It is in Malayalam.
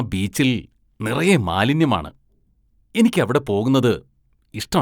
ബീച്ചില്‍ നിറയെ മാലിന്യമാണ്, എനിക്കവിടെ പോകുന്നത് ഇഷ്ടമല്ല.